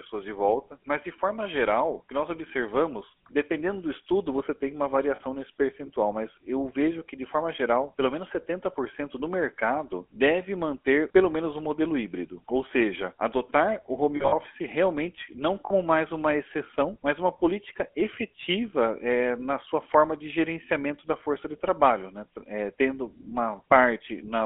pessoas de volta, mas de forma forma geral, o que nós observamos, dependendo do estudo, você tem uma variação nesse percentual, mas eu vejo que, de forma geral, pelo menos 70% do mercado deve manter pelo menos um modelo híbrido. Ou seja, adotar o home office realmente não como mais uma exceção, mas uma política efetiva é, na sua forma de gerenciamento da força de trabalho, né? É, tendo uma parte na